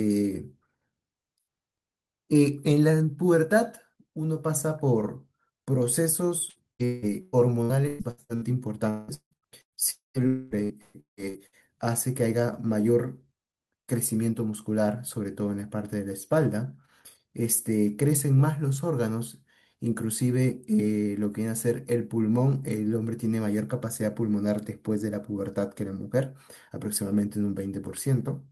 este, eh, en la pubertad uno pasa por procesos eh, hormonales bastante importantes, siendo el hombre el que hace que haya mayor crecimiento muscular, sobre todo en la parte de la espalda este, crecen más los órganos, inclusive eh, lo que viene a ser el pulmón, el hombre tiene mayor capacidad pulmonar después de la pubertad que la mujer, aproximadamente en un veinte por ciento,